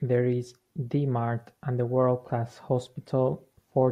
there is D-Mart and the world-class hospital - Fortis